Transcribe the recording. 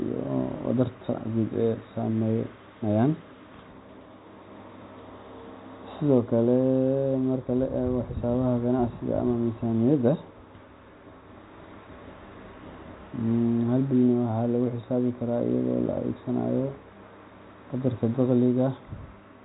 iyo wadarta guud ee ay sameynayaan. Sidoo kale, marka loo eego xisaabaha ganacsiga ama miisaaniyada, hal bilyan waxaa lagu xisaabi karaa iyadoo la adeegsanayo qaddarka dakhliga,